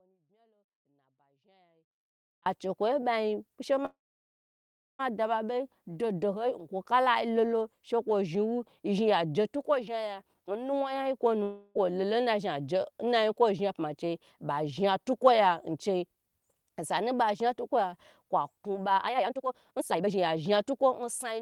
achekwo ye ba yin che ma daba be dodo yi nkwo kalayi lolo shekwo zhn wu yu zhn ya je tukwo zhawa nnuwaya gi kwonu kwolo na nnayikwo zha pma chei ba zha tukwo ya nchui osanu. ba zha tukwo ya kwaku aya ya n na tukwo